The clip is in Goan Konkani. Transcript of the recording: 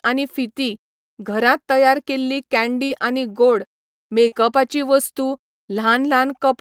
आनी फिती, घरांत तयार केल्लीं कँडी आनी गोड, मेकअपाचीं वस्तू, ल्हान ल्हान कपडे